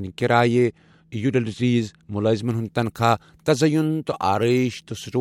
کٔنۍ کرایہِ، یوٹیلیٹیز، مُلٲزمَن ہُنٛد تنخاہ، تزعین و آرٲیش، تہٕ سٹورٕ